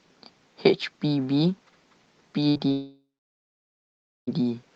H P B P D D